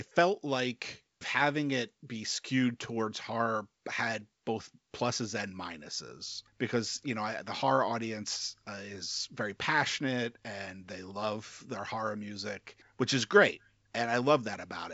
felt like having it be skewed towards horror had both pluses and minuses because you know I, the horror audience uh, is very passionate and they love their horror music which is great and I love that about